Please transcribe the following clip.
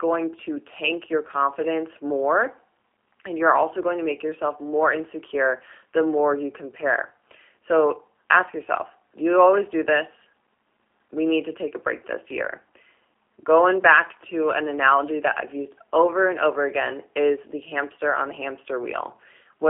going to tank your confidence more and you're also going to make yourself more insecure the more you compare. So ask yourself, you always do this. We need to take a break this year going back to an analogy that I've used over and over again is the hamster on the hamster wheel,